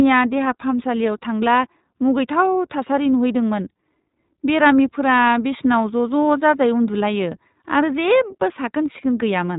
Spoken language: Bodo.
मैया देहा फाहामसालियाव थांब्ला मुगैथाव थासारि नुहैदोंमोन। बेरामिफोरा बिसनाआव जज' जाजाय उन्दुलायो आरो जेबो साखोन सिखोन गैयामोन!